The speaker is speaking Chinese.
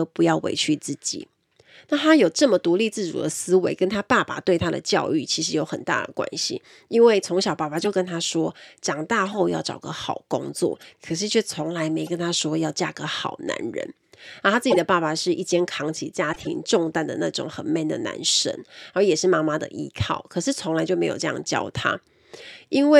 不要委屈自己。”那他有这么独立自主的思维，跟他爸爸对他的教育其实有很大的关系。因为从小爸爸就跟他说，长大后要找个好工作，可是却从来没跟他说要嫁个好男人。而他自己的爸爸是一肩扛起家庭重担的那种很 man 的男生，然后也是妈妈的依靠，可是从来就没有这样教他，因